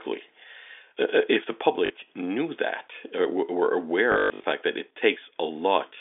Uh, uh, if the public knew that, or were aware of the fact that it takes a lot